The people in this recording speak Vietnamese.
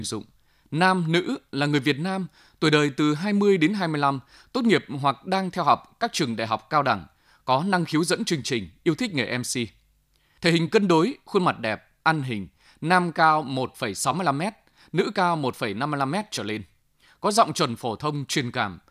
dụng: nam, nữ là người Việt Nam, tuổi đời từ 20 đến 25, tốt nghiệp hoặc đang theo học các trường đại học cao đẳng, có năng khiếu dẫn chương trình, yêu thích nghề MC. Thể hình cân đối, khuôn mặt đẹp, ăn hình, nam cao 1,65m, nữ cao 1,55m trở lên. Có giọng chuẩn phổ thông, truyền cảm,